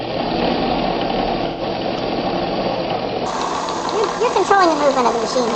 You're, you're controlling the movement of the machine